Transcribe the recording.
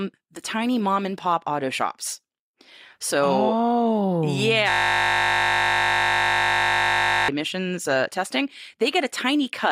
the tiny mom and pop auto shops. So, oh. yeah. emissions uh, testing, they get a tiny cut